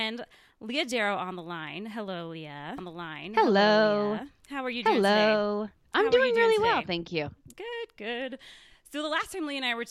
Leah Darrow on the line. Hello, Leah. Hello. How are you doing today? I'm doing really well, thank you. Good, good. So the last time Leah and I were